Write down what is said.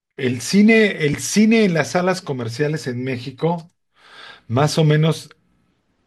el cine, el cine en las salas comerciales en México, más o menos